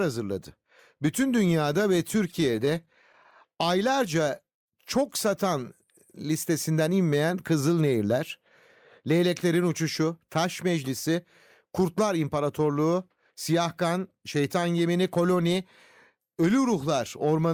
hazırladı. Bütün dünyada ve Türkiye'de aylarca çok satan listesinden inmeyen Kızıl Nehirler, Leyleklerin Uçuşu, Taş Meclisi, Kurtlar İmparatorluğu, Siyah Kan, Şeytan Yemini, Koloni, Ölü Ruhlar Ormanı,